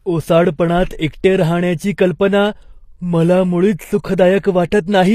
ओसाडपणात एकटे राहण्याची कल्पना मला मुळीच सुखदायक वाटत नाही.